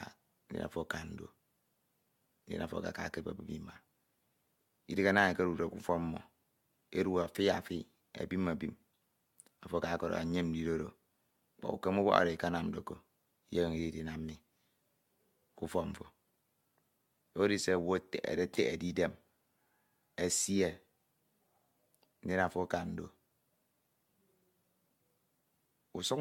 ndin ofo aka ndo ndin ofo akaka ekebebup ima, idighe naña ekedude k'ufok mmo ke edu afi afi ebin ebin afo aka ọkọdọhọ nyem ndidodo fin, kpak ukem ubọk oro ekenam de ko inyonyuñ idi idiñam mi k'ufọk mfo do edi se owu etehede idem esie ndin afo aka ndo usuk